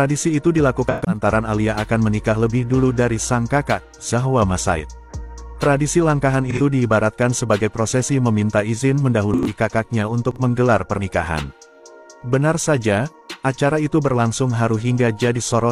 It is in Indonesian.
Tradisi itu dilakukan lantaran Aliyah akan menikah lebih dulu dari sang kakak, Zahwa Masaid. Tradisi langkahan itu diibaratkan sebagai prosesi meminta izin mendahului kakaknya untuk menggelar pernikahan. Benar saja, acara itu berlangsung haru hingga jadi sorotan